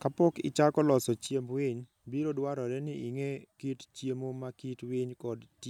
Ka pok ichako loso chiemb winy, biro dwarore ni ing'e kit chiemo ma kit winy kod